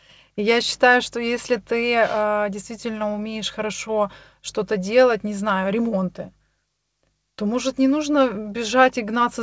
И я считаю, что если ты э, действительно умеешь хорошо что-то делать, не знаю, ремонты, то, может, не нужно бежать и гнаться